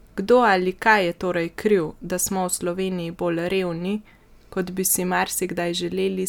Kdo ali kaj je torej kriv, da smo v Sloveniji bolj revni, kot bi si marsikdaj želeli